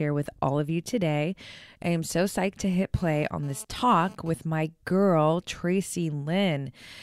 with all of you today. I am so psyched to hit play on this talk with my girl, Tracy Lynn.